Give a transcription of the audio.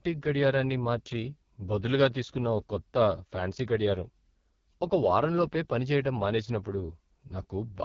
antique గడియారాన్ని మార్చి బదులుగా తీసుకున్న ఓ కొత్త ఫాన్సీ గడియారం ఒక వారంలోపే పని చెయ్యడం మానేసినప్పుడు నాకు